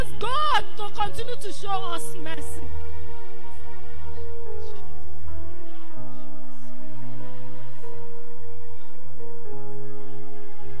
God to continue to show us mercy.